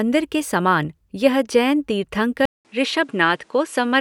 मंदिर के समान, यह जैन तीर्थंकर ऋषभनाथ को समर्पित